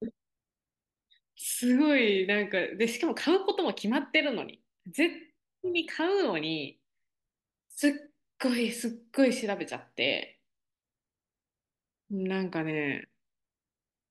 すごい、なんか、で、しかも買うことも決まってるのに。絶対に買うのに、すっごい、すっごい調べちゃって、なんかね、